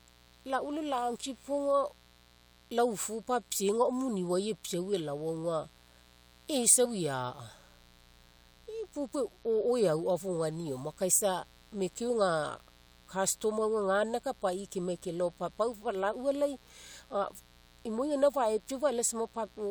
laualai lagukipa auga lau ufu papiega ao muniai epiau elao auga, eisau eaa. Pupu o'o eauafogaina eoma kai isa mekeo ega custom auga gaina kapaii kemai kelao, pau laualai imoi gaina faepiau faelao sama